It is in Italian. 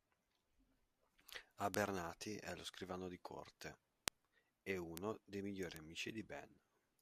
Abernathy è lo scrivano di corte, e uno dei migliori amici di Ben.